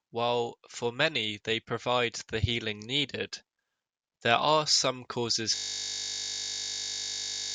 While for many they provide the healing needed, there are some causes